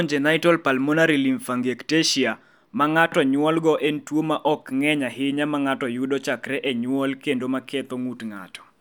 Congenital pulmonary lymphangiectasia ma ng�ato nyuolgo en tuo ma ok ng�eny ahinya ma ng�ato yudo chakre e nyuol kendo ma ketho ng�ut ng�ato.